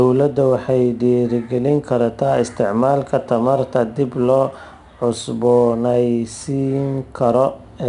Dawladdu waxay dhiirigelin kartaa isticmaalka tamarta dib loo cusboonaysiin karo